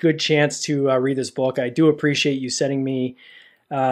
good chance to uh, read this book. I do appreciate you sending me uh,